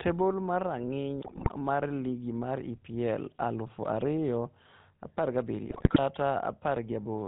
Tebol mar rang'iny mar ligi mar EPL aluf ariyo apargi abirio/apargi aboro